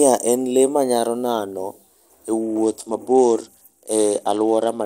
en le manyalo nano e wuoth mabor e alwora